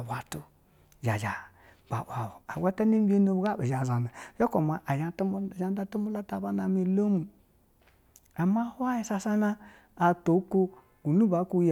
bwa to, jaja ba zha ba, wa ba agwatana biyeno buga ba zha ba uwa a zha nda tibwolo ta na ame-olom ama hwenyi sha sha na atwa iko gunu ba kube